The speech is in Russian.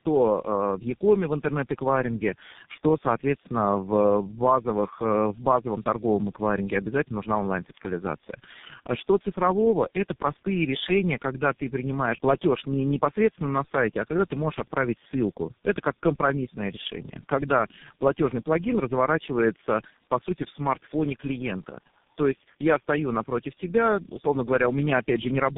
Что э, в Якоме, в интернет-эквайринге, что, соответственно, в, базовых, э, в базовом торговом эквайринге обязательно нужна онлайн-фискализация. А что цифрового, это простые решения, когда ты принимаешь платеж не непосредственно на сайте, а когда ты можешь отправить ссылку. Это как компромиссное решение, когда платежный плагин разворачивается, по сути, в смартфоне клиента. То есть я стою напротив тебя, условно говоря, у меня, опять же, не